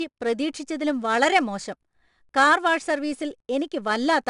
പ്രതീക്ഷിച്ചതിലും വളരെ മോശം. കാർ വാഷ് സർവീസിൽ എനിക്ക് വല്ലാത്ത